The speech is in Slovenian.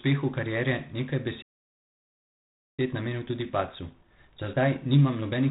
uspehu kariere nekaj besed namenil tudi padcu: 'Za zdaj nimam nobenih